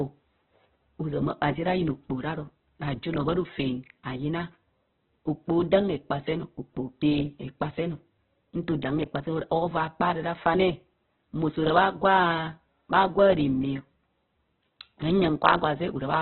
ozama azira rajunor bharofam hayina. okpoho dam hekpa seen o okpoho opee hekpa seen, nto dam hekpa sen ora akpaare rafone, mo so ra bhagwa ramaa o nyya nya kwa gwa